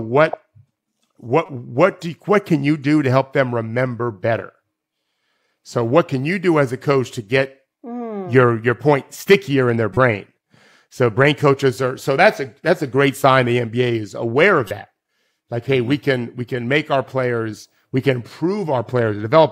what what what do, what can you do to help them remember better? So what can you do as a coach to get mm. your your point stickier in their brain? So brain coaches are so that's a that's a great sign the NBA is aware of that. Like, hey, we hmm. can we can make our players, we can improve our players, develop